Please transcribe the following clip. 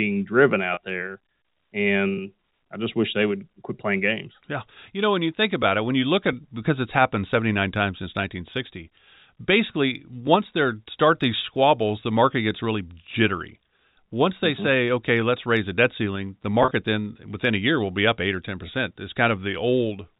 being driven out there, and I just wish they would quit playing games. Yeah. You know, when you think about it, when you look at because it's happened 79 times since 1960, basically once there start these squabbles, the market gets really jittery. Once they mm-hmm. say, okay, let's raise the debt ceiling, the market then within a year will be up 8 or 10%. It's kind of the old